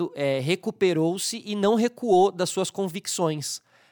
é, recuperou-se e não recuou das suas convicções.